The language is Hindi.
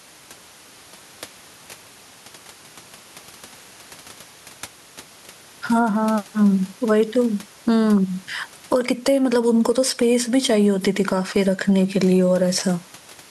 हाँ हाँ हाँ, वही तो हम्म और कितने मतलब उनको तो स्पेस भी चाहिए होती थी काफी रखने के लिए और ऐसा